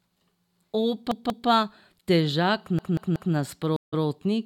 Opa, težak nasprotnik,